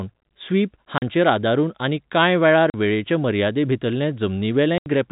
sweep हांचेर आदारून आनी कांय वेळार वेळेचे मर्यादेभितरलें जमनीवेलेंय ग्रॅप्लिंग